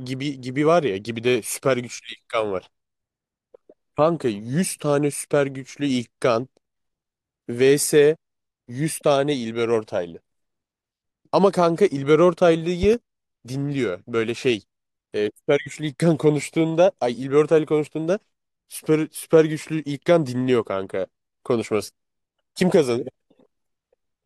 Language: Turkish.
gibi gibi var ya gibi de süper güçlü İlkan var. Kanka 100 tane süper güçlü İlkan vs 100 tane İlber Ortaylı. Ama kanka İlber Ortaylı'yı dinliyor böyle şey. E, süper güçlü İlkan konuştuğunda ay İlber Ortaylı konuştuğunda süper, süper güçlü İlkan dinliyor kanka konuşması. Kim kazanır?